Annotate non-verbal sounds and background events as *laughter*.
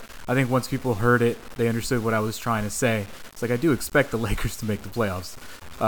I think once people heard it, they understood what I was trying to say. It's like I do expect the *laughs* Lakers to make the playoffs.